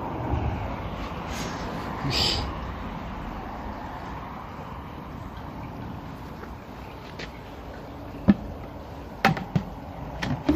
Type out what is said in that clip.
이씨.